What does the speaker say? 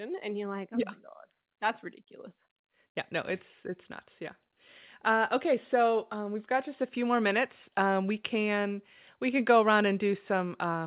And you're like, oh yeah. my God, that's ridiculous. Yeah, no, it's it's nuts. Yeah. Uh, okay, so um, we've got just a few more minutes. Um, we can we can go around and do some uh,